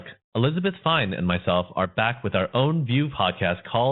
Elizabeth Fine, and myself are back with our own Vue podcast called